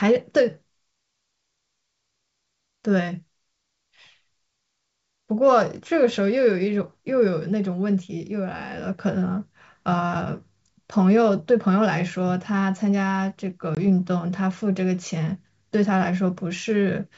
还对对。不过这个时候又有一种又有那种问题又来了，可能呃，朋友对朋友来说，他参加这个运动，他付这个钱对他来说不是